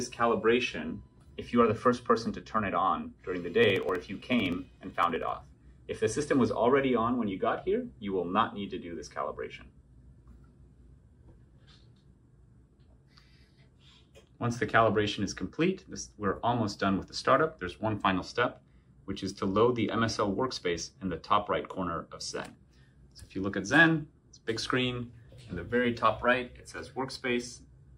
calibration if you are the first person to turn it on during the day or if you came and found it off. If the system was already on when you got here, you will not need to do this calibration. Once the calibration is complete, this, we're almost done with the startup. There's one final step, which is to load the MSL workspace in the top right corner of Zen. So if you look at Zen, it's big screen. In the very top right, it says workspace.